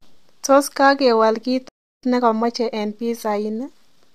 tos kagewol kiit negamache eng pissa inn